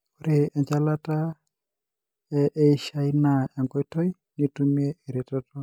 ore enchatata e-ishai na enkoitoi nitumie eretoto.